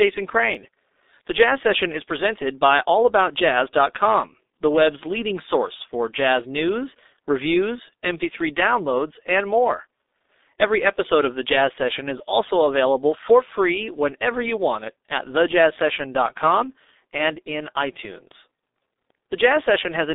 Jason Crane. The Jazz Session is presented by AllAboutJazz.com, the web's leading source for jazz news, reviews, MP3 downloads, and more. Every episode of The Jazz Session is also available for free whenever you want it at thejazzsession.com and in iTunes. The Jazz Session has